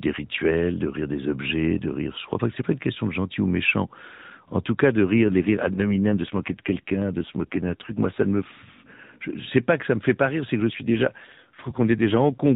rituels, de rire des objets, de rire. Je crois pas que c'est pas une question de gentil ou méchant. En tout cas, de rire, les rires ad nominem, de se moquer de quelqu'un, de se moquer d'un truc. Moi, ça ne me, je, c'est pas que ça me fait pas rire, c'est que je suis déjà, je trouve qu'on est déjà